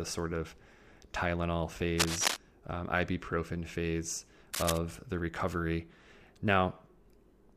sort of Tylenol phase, um, ibuprofen phase of the recovery. Now,